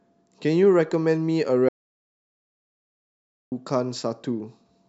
can you recommend me a Tukang Satu